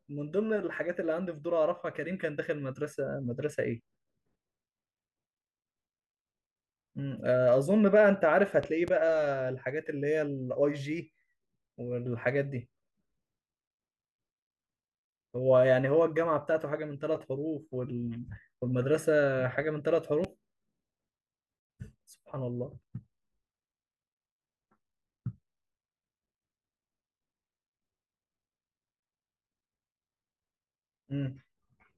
من ضمن الحاجات اللي عندي فضول اعرفها كريم كان داخل مدرسه مدرسه ايه مم، آه، اظن بقى انت عارف هتلاقيه بقى الحاجات اللي هي الاي جي والحاجات دي هو يعني هو الجامعه بتاعته حاجه من ثلاث حروف وال... والمدرسه حاجه من ثلاث حروف سبحان الله امم